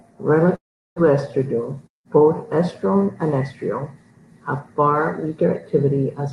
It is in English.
Relative estradiol, both estrone and estriol have far weaker activity as